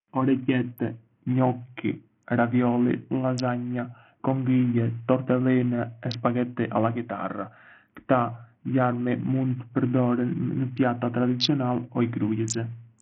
Orecchiette, gnocchi, ravioli, lasagna, konchiglie, tortellini e spaghetti alla chitarra. Ktò larmi mund të përdoren ndë pjata tradicionale o krijuese.